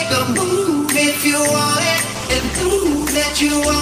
a move if you want it And prove that you want